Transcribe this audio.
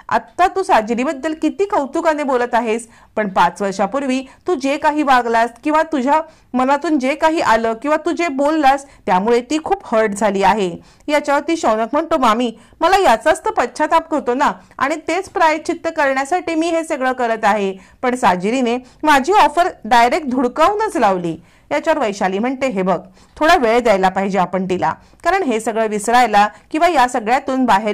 आत्ता तू साजेरीबद्दल किती कौतुकाने बोलत आहेस पण पाच वर्षापूर्वी तू जे काही वागलास किंवा तुझ्या मनातून जे काही आलं किंवा तू जे बोललास त्यामुळे ती खूप हर्ट झाली आहे याच्यावरती शौनक म्हणतो मामी मला याचाच तर पश्चाताप होतो ना आणि तेच प्रायचित्त करण्यासाठी मी हे सगळं करत आहे पण साजिरीने माझी ऑफर डायरेक्ट धुडकावूनच लावली याच्यावर वैशाली म्हणते हे बघ थोडा वेळ द्यायला पाहिजे आपण तिला कारण हे सगळं विसरायला किंवा या सगळ्यातून बाहेर